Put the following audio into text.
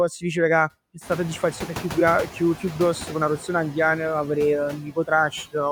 pozz dicere ca nun c' sta soddisfazione chiù chiù gross p' 'na persona anziana a verè nu nipote nascere